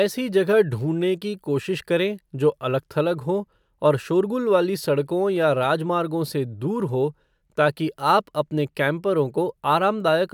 ऐसी जगह ढूंढने की कोशिश करें जो अलग थलग हो और शोरगुल वाली सड़कों या राजमार्गों से दूर हो ताकि आप अपने कैम्परों को आरामदायक